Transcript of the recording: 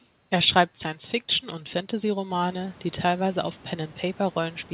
Er schreibt Science-Fiction und Fantasyromane, die teilweise auf Pen-&-Paper-Rollenspielen